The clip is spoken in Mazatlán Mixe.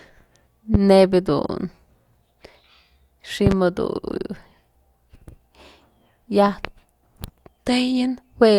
Nebyë dun, xi'im jedun yaj tëyën juë